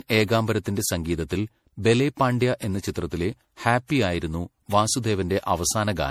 ഏകാംബരത്തിന്റെ സംഗീതത്തിൽ 'ബലെ പാണ്ഡ്യ' എന്ന ചിത്രത്തിലെ 'ഹാപ്പി' ആയിരുന്നു വാസുദേവന്റെ അവസാന